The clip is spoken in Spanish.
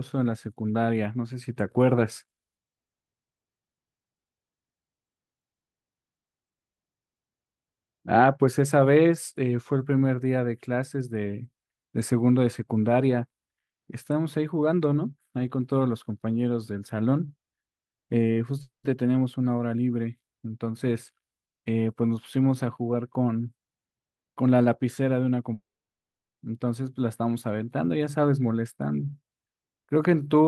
en la secundaria, no sé si te acuerdas. Ah, pues esa vez eh, fue el primer día de clases de, de segundo de secundaria. Estábamos ahí jugando, ¿no? Ahí con todos los compañeros del salón. Eh, justamente teníamos una hora libre, entonces eh, pues nos pusimos a jugar con, con la lapicera de una Entonces pues, la estábamos aventando, ya sabes, molestando. Creo que tú